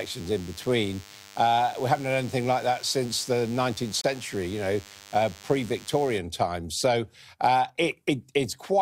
elections in between. Uh, we haven't had anything like that since the 19th century, you know, uh, pre Victorian times. So uh, it, it, it's quite